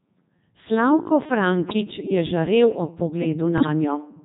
Slavko Frankič je žarel ob pogledu nanjo.